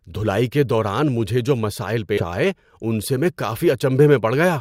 دھلائی کے دوران مجھے جو مسائل پیش آئے ان سے میں کافی اچنبھے میں پڑ گیا۔